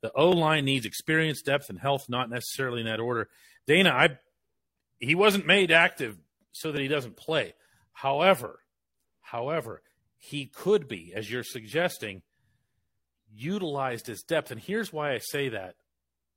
The O line needs experience, depth, and health, not necessarily in that order. Dana, I he wasn't made active so that he doesn't play. However, however, he could be, as you're suggesting, utilized as depth. And here's why I say that.